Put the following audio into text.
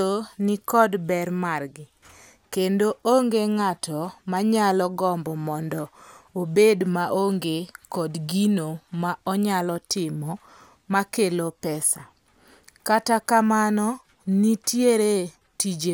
nikod ber margi, kendo onge nga'to manyalo gombo mondo obed maonge kod gino ma onyalo timo makelo pesa kata kamano, nitiere tijego